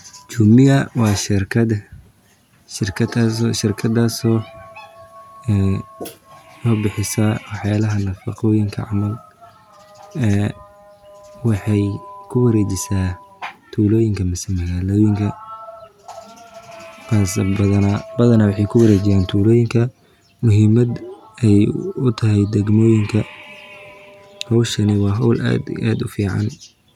Jumia wa sharkada, sharkadas oo bixiso waxyala nafaqoyinka camal waxay kuwarejisa tuloyinka misna magaloyinka, badhan waxay kuwarejiyan tuloyinka muhimad ay utahay dagmoyinka, howshani wa how aad ufican